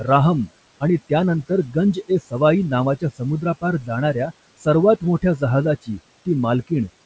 राहम आणि त्यानंतर गंज ए सवाई नावाच्या समुद्रापार जाणार्या सर्वात मोठ्या जहाजाची ती मालकीण